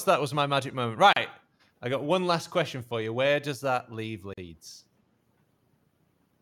That was my magic moment. Right. I got one last question for you. Where does that leave Leeds?